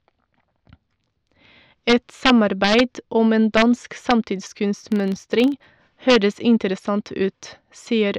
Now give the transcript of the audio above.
- Et samarbeid om en dansk samtidskunstmønstring høres interessant ut, sier